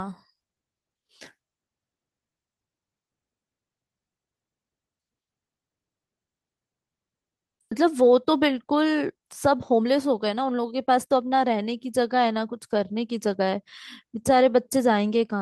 मतलब वो तो बिल्कुल सब होमलेस हो गए ना उन लोगों के पास तो अपना रहने की जगह है ना कुछ करने की जगह है बेचारे बच्चे जाएंगे कहाँ